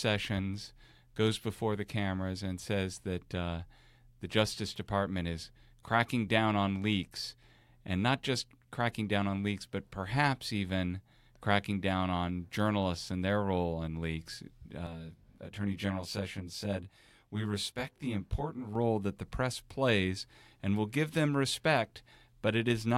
Sessions goes before the cameras and says that uh, the Justice Department is cracking down on leaks, and not just cracking down on leaks, but perhaps even cracking down on journalists and their role in leaks. Uh, Attorney General Sessions said, We respect the important role that the press plays and will give them respect, but it is not